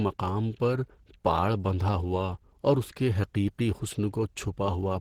مقام پر پاڑ بندھا ہوا اور اس کی حقیقی حسن کو چھپا ہوا